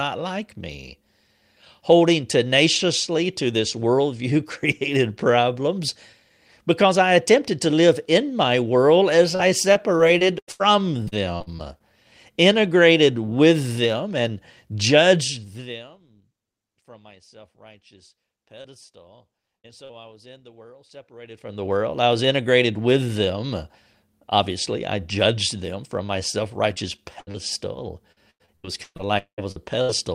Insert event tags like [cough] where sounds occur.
not like me. Holding tenaciously to this worldview [laughs] created problems because I attempted to live in my world as I separated from them, integrated with them, and judged them from my self righteous pedestal. And so I was in the world, separated from the world. I was integrated with them. Obviously, I judged them from my self righteous pedestal. It was kind of like I was a pedestal